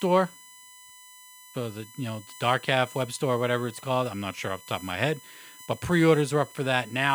store for the, you know, the Dark Half web store, whatever it's called. I'm not sure off the top of my head, but pre orders are up for that now.